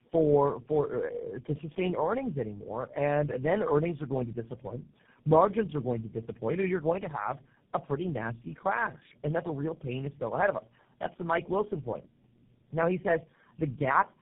for for uh, to sustain earnings anymore and then earnings are going to disappoint margins are going to disappoint and you're going to have a pretty nasty crash and that the real pain is still ahead of us that's the mike wilson point now he says the gap